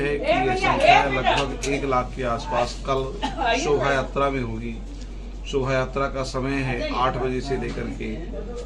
है कि ये संख्या लगभग एक लाख के आसपास कल शोभा यात्रा में होगी शोभा यात्रा का समय है आठ बजे से लेकर के